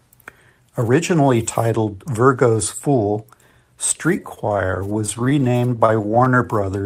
Originally titled "Virgo's Fool", "Street Choir" was renamed by Warner Brothers